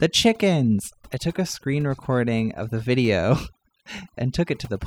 The chickens! I took a screen recording of the video and took it to the